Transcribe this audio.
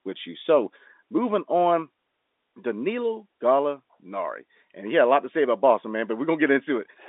with you. So moving on, Danilo Gallinari, and he had a lot to say about Boston, man. But we're gonna get into it.